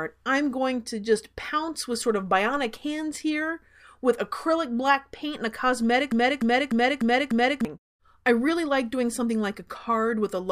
I'm going to just pounce with sort of bionic hands here, with acrylic black paint and a cosmetic thing. I really like doing something like a card with a